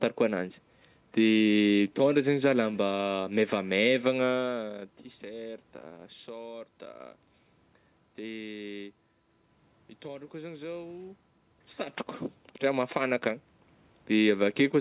agnazy, dee tôndra zegny zah lamba maivamaivanga, tiserta, sôrta, de mitôndra koa zany zaho satroka satria mafagna akagny, de avy akeo koa